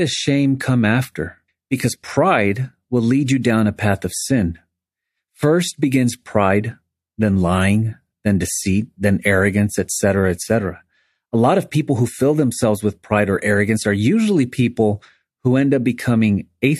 does shame come after? Because pride will lead you down a path of sin. First begins pride, then lying, then deceit, then arrogance, etc., etc a lot of people who fill themselves with pride or arrogance are usually people who end up becoming